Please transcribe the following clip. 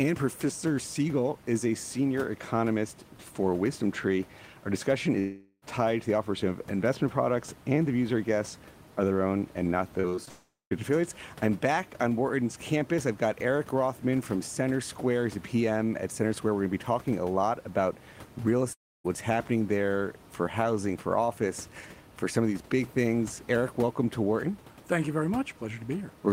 And Professor Siegel is a senior economist for Wisdom Tree. Our discussion is tied to the offers of investment products, and the views or guests are their own and not those Tree affiliates. I'm back on Wharton's campus. I've got Eric Rothman from Center Square. He's a PM at Center Square. We're going to be talking a lot about real estate, what's happening there for housing, for office, for some of these big things. Eric, welcome to Wharton. Thank you very much. Pleasure to be here. We're